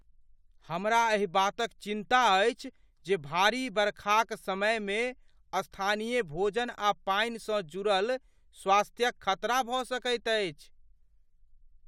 हमरा एहि बातक चिन्ता अछि जे भारी बरखाक समयमे स्थानीय भोजन आ पानिसँ जुड़ल स्वास्थ्यक खतरा भऽ सकैत अछि।